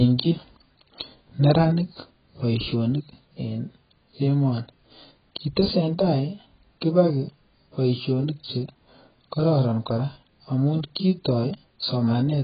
neranik boishonik en emoni kitesendaa kibaki boisionik chekororon koraa amun kitoi somanet